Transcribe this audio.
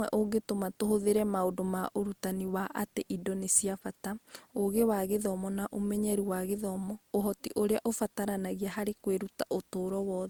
ũngĩtũma tũhũthĩre maũndũ ma ũrutani wa atĩ indo nĩ cia bata, Ũũgĩ wa gĩthomo na ũmenyeru wa gĩthomo ũhoti ũrĩa ũbataranagia harĩ kwĩruta ũtũũro wothe.